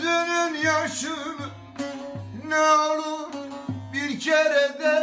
gözünün yaşını Ne olur bir kere de